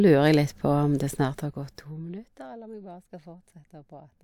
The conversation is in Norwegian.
lurer jeg litt på om det snart har gått to minutter, eller om jeg bare skal fortsette å prate.